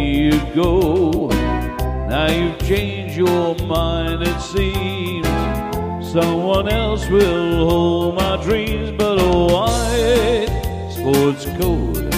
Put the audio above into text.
you'd go Now you've changed your mind it seems Someone else will hold my dreams But a white sports coat